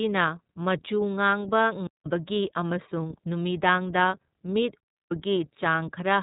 ꯃꯆꯨ ꯉꯥꯡꯕꯉꯝꯕꯒꯤ ꯑꯃꯁꯨꯡ ꯅꯨꯃꯤꯗꯥꯡꯗ ꯃꯤꯠ ꯎꯕꯒꯤ ꯆꯥꯡ ꯈꯔ